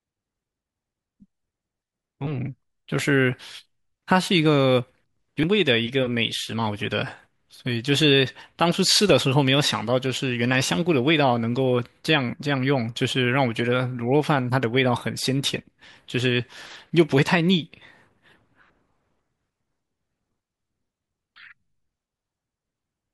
嗯，就是它是一个有味的一个美食嘛，我觉得。所以就是当初吃的时候没有想到，就是原来香菇的味道能够这样这样用，就是让我觉得卤肉饭它的味道很鲜甜，就是又不会太腻